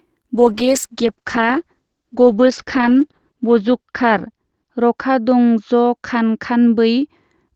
बगेसगेबखा गबोजखान बजुखखार रखादंजखानखानबै